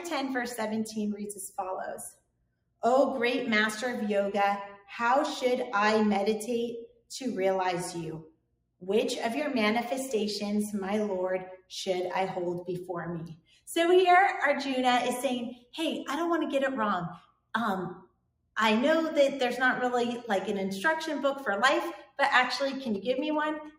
10, verse 17 reads as follows. O great master of yoga, how should I meditate to realize you? Which of your manifestations, my Lord, should I hold before me? So here Arjuna is saying, hey, I don't want to get it wrong. Um, I know that there's not really like an instruction book for life, but actually, can you give me one?